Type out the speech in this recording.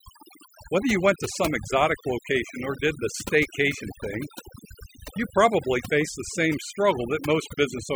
Whether you went to some exotic location or did the staycation thing, you probably face the same struggle that most business